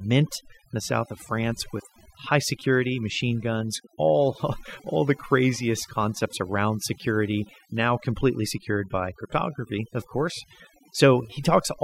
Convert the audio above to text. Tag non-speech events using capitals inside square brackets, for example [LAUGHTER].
mint in the south of France with high security, machine guns, all, [LAUGHS] all the craziest concepts around security, now completely secured by cryptography, of course. So he talks all